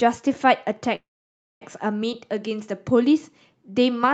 unjustified attacks are made against the Police they must